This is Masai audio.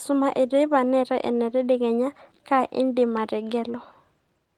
enkisuma eteipa neetae ena tadekenya, kaa indimategelu